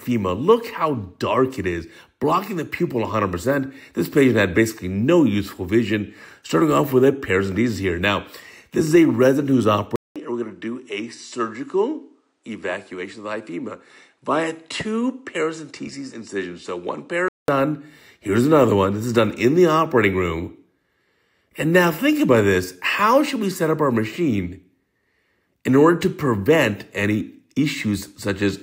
hyphema. Look how dark it is, blocking the pupil 100%. This patient had basically no useful vision, starting off with a paracentesis here. Now, this is a resident who's operating, and we're going to do a surgical evacuation of the hyphema via two paracentesis incisions. So one pair is done, Here's another one. This is done in the operating room. And now think about this. How should we set up our machine in order to prevent any issues such as